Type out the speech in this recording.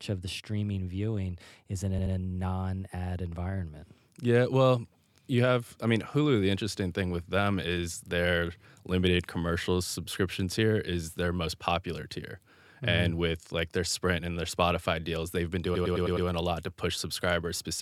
of the streaming viewing is in a non ad environment. Yeah, well, you have, I mean, Hulu, the interesting thing with them is their limited commercial subscriptions here is their most popular tier. Mm-hmm. And with like their Sprint and their Spotify deals, they've been doing a lot to push subscribers